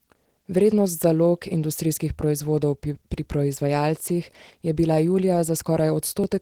Vrednost zalog industrijskih proizvodov pri proizvajalcih je bila julija za skoraj odstotek